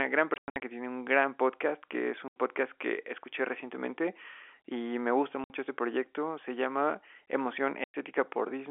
gran persona que tiene un gran podcast, que es un podcast que escuché recientemente y me gusta mucho este proyecto. Se llama Emoción Estética por